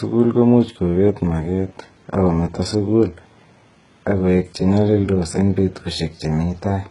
sukul komuch kobet maket ak kometo sukul ak koek chenyalildos eng betushek chemi tai.